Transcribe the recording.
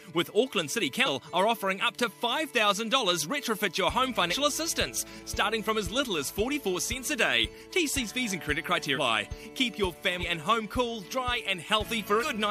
with Auckland City Council, are offering up to $5,000 retrofit your home financial assistance, starting from as little as 44 cents a day. TC's fees and credit criteria apply. Keep your family and home cool, dry, and healthy for good